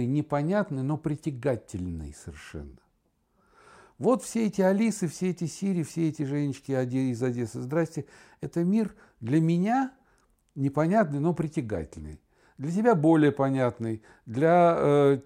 непонятный, но притягательный совершенно. Вот все эти Алисы, все эти Сири, все эти Женечки из Одессы, здрасте, это мир для меня непонятный, но притягательный для тебя более понятный, для э,